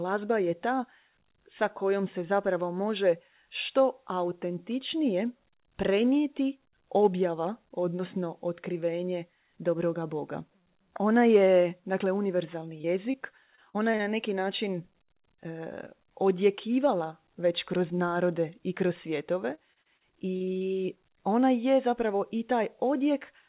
Glazba je ta sa kojom se zapravo može što autentičnije prenijeti objava, odnosno otkrivenje dobroga Boga. Ona je, dakle, univerzalni jezik, ona je na neki način e, odjekivala već kroz narode i kroz svjetove i ona je zapravo i taj odjek,